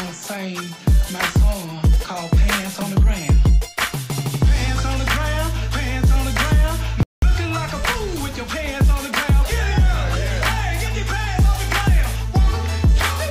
going to sing my song called Pants on the Ground.